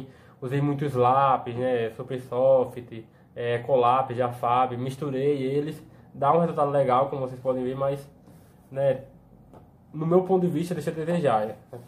Usei muitos lápis, né? Super soft, é, Colap, Jafab, misturei eles, dá um resultado legal, como vocês podem ver, mas, né, no meu ponto de vista, deixa a desejar,